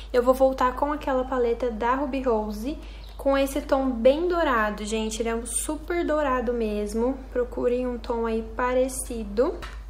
Eu vou voltar com aquela paleta da Ruby Rose com esse tom bem dourado, gente. Ele é um super dourado mesmo. Procurem um tom aí parecido.